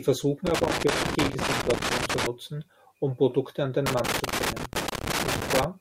versuchen aber auch wirklich jede Situation zu nutzen, um Produkte an den Mann zu bringen, nicht wahr?